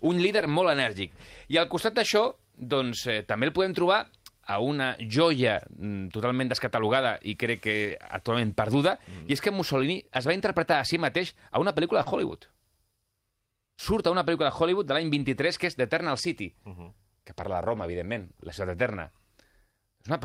Un líder molt enèrgic. I al costat d'això, doncs, eh, també el podem trobar a una joia mm, totalment descatalogada i crec que actualment perduda, mm. i és que Mussolini es va interpretar a si mateix a una pel·lícula de Hollywood. Surt a una pel·lícula de Hollywood de l'any 23, que és The Eternal City, uh -huh. que parla de Roma, evidentment, la ciutat eterna. És una